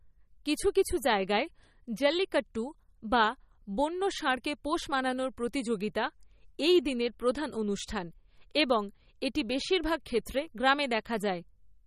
কিছু কিছু জায়গায়, জল্লিকট্টু বা বন্য ষাঁড়কে পোষ মানানোর প্রতিযোগিতা এই দিনের প্রধান অনুষ্ঠান এবং এটি বেশিরভাগ ক্ষেত্রে গ্রামে দেখা যায়।